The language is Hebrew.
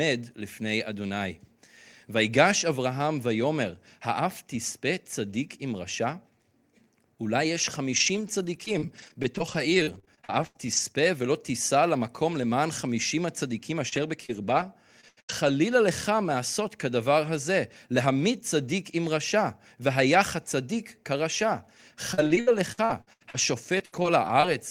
לפני אדוני. ויגש אברהם ויאמר, האף תספה צדיק עם רשע? אולי יש חמישים צדיקים בתוך העיר, האף תספה ולא תישא למקום למען חמישים הצדיקים אשר בקרבה? חלילה לך מעשות כדבר הזה, להמית צדיק עם רשע, והיה הצדיק כרשע. חלילה לך, השופט כל הארץ